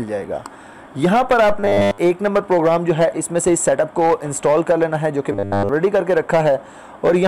जाएगा यहाँ पर आपने एक नंबर प्रोग्राम जो है इसमें से इस सेटअप को इंस्टॉल कर लेना है जो कि मैंने ऑलरेडी करके रखा है और